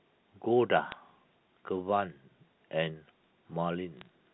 Golda Kevan and Marlene